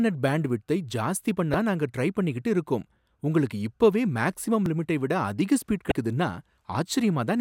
பேண்டுவிட்த்தை ஜாஸ்தி பண்ணத்தான் நாங்க ட்ரை பண்ணிக்கிட்டு இருக்கோம், உங்களுக்கு இப்போவே மேக்ஸிமம் லிமிட்டை விட அதிக ஸ்பீடு கிடைக்குதுன்னா ஆச்சரியமாதான்